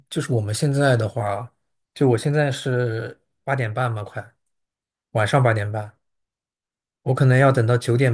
就是我们现在的话，就我现在是八点半嘛，快晚上八点半，我可能要等到九点